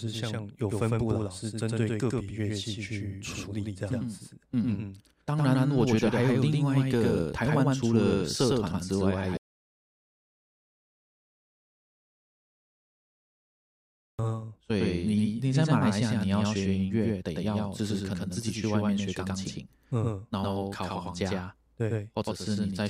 是像有分部老师针对个别乐器去处理这样子。嗯嗯。当然，我觉得还有另外一个，台湾除了社团之外，还嗯。所以你你在马来西亚，你要学音乐，得要就是可能自己去外面学钢琴，嗯，然后考皇家，对，或者是你在